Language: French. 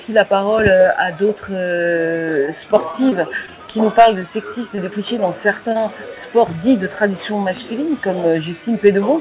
aussi la parole à d'autres sportives qui nous parlent de sexisme et de clichés dans certains sports dits de tradition masculine, comme Justine Pédemont